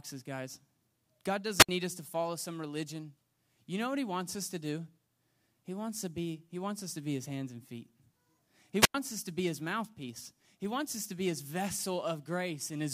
boxes guys god doesn't need us to follow some religion you know what he wants us to do he wants to be he wants us to be his hands and feet he wants us to be his mouthpiece he wants us to be his vessel of grace and his